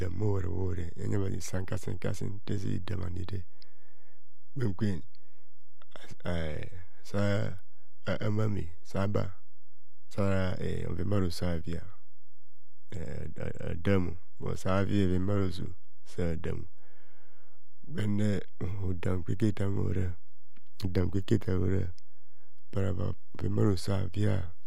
bha hora bha hora enyin obhazi sam kasem kasen nta eze edam ani kwen kwen ehh sa samame sa ba sara bhoven bharose avai e e adamo bur savi bheven bharoso sa dam gwenne hodam kwek tam hora ho dam kweketa ora apara bhoven bharoso avai